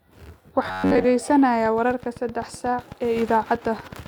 Waxaan dhageysanayaa wararka saddexda saac ee idaacadaha